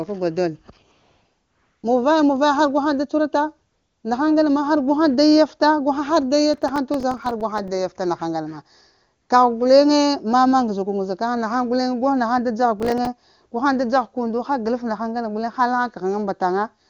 ka gol dozk mun vaya mun vaya har gu ghaŋ da cuhurata, naghaŋ ŋana ma har gu ghaŋ da yafta guhaŋ har da ya t’ uzaŋ iar gu ghaŋ da yafte nahaŋ ŋgana ma. Kagh guleŋe mama ŋgəzaku ŋgəzaka, na haŋ guleŋe ma da dzaha guleŋe gu haŋ da dzagha k’ undu, ha gələf naghaŋ ŋgana guleŋe ha la haŋ k ghaŋan mba taŋa